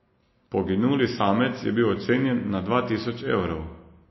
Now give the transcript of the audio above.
Poginuli samec je bil ocenjen na dva tisoč evrov.